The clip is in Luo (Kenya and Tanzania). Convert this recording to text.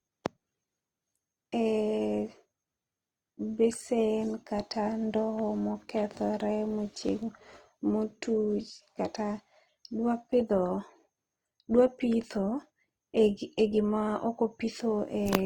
e besen kata ndoo ma okethore ma ma otuch kata dwa pidho dwa pitho e gi moro ok opitho